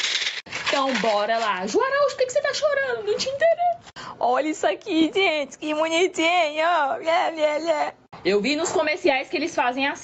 Então bora lá. Juarão, por que, que você tá chorando? Não te interessa. Olha isso aqui, gente, que bonitinho. ó. Eu vi nos comerciais que eles fazem assim.